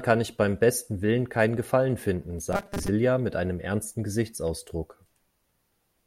kann ich beim besten Willen keinen Gefallen finden", sagte Silja mit einem ernsten Gesichtsausdruck.